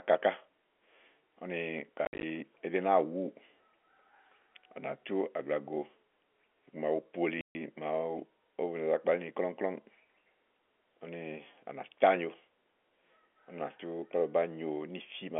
ka ká úni kàyi èé de náà wù úwù, à nàá atu àglago màawu poli màa ówó ba za kpalí ni krɔ̀ɔ krɔ̀ɔ úni à nà tá nyo úni à nà tú kláɖobà nyo níìfí